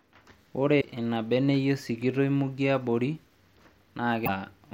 Ore ina beneyio sikitoi mugie abori naa